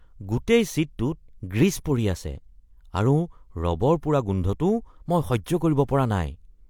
গোটেই ছিটটোত গ্ৰীজ পৰি আছে আৰু ৰবৰ পোৰা গোন্ধটোও মই সহ্য কৰিব পৰা নাই।